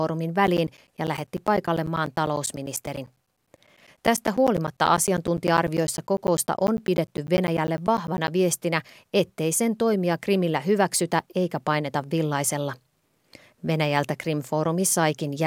väliin ja lähetti paikalle maan talousministerin. Tästä huolimatta asiantuntijarvioissa kokousta on pidetty Venäjälle vahvana viestinä, ettei sen toimia Krimillä hyväksytä eikä paineta villaisella. Venäjältä krim saikin